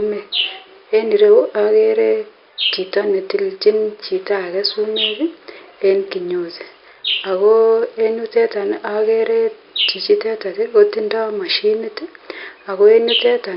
tilishetenbireyu agere Chito netilchin Chito age sumek en kinyosiako en yuteton agere chichiteton koitindoi mashinit akoentuteton